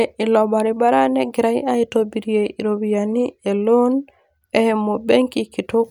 ilo baribara negirai aitobirie iropiyiani e loan eimu Benki kitok.